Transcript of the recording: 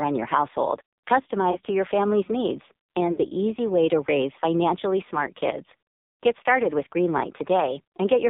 run your household, customized to your family's needs, and the easy way to raise financially smart kids. Get started with Greenlight today and get your